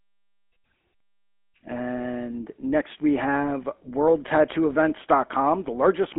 And next we have worldtattooevents.com, the largest,